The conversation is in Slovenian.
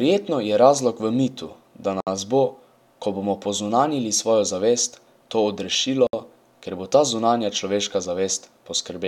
Verjetno je razlog v mitu, da nas bo, ko bomo pozunanjili svojo zavest, to odrešilo, ker bo ta zunanja človeška zavest poskrbela